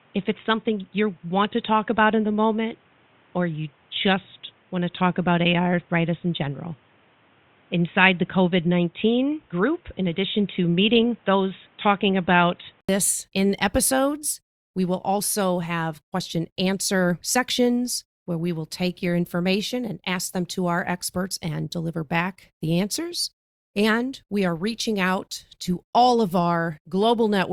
if it's something you want to talk about in the moment or you just want to talk about AI arthritis in general. Inside the COVID 19 group, in addition to meeting those talking about this in episodes, we will also have question answer sections where we will take your information and ask them to our experts and deliver back the answers. And we are reaching out to all of our global network